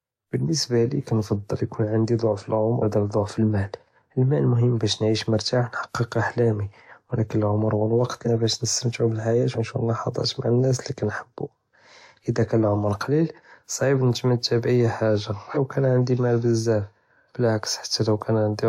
באלנسبة ליא כנפעל יכון ענדי דועף אלעמר بدل דועף אלמאל, אלמאל מוחם בש נعيش מרתה נחקק אחלאמי, ולקין אלעמר ואלוואקט ענדנה בש נסתמתעו בלחאיה ונعيشו אללהז'את מעא נאס לי כנחבוהום, אידה קאן אלעמר קלאיל סעיב נטמתע באי חאגה לו קאן ענדי מאל בזאף בלעקס חתא וקן